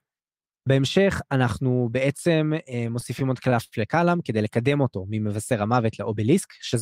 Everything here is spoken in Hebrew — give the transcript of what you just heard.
בהמשך אנחנו בעצם uh, מוסיפים עוד קלף לקלאם כדי לקדם אותו ממבשר המוות לאובליסק, שזה